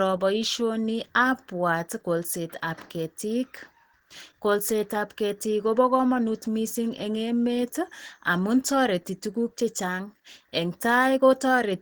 boisioni abwat kolsetab ketik. Kolsetab ketik kobo kamanut mising eng emet ii amun toreti tuguk che chang. Eng tai kotoreti